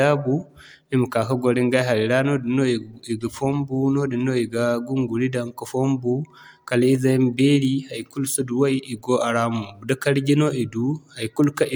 daabu i ma ka'ka gwaro ɲgay hari ra. Noodin no i ga fombu, noodin no i ga gunguri daŋ ka fombu kala izey ma beeri, haikulu si duway i go a ra mo. Da karji no i du, haikulu kaŋ i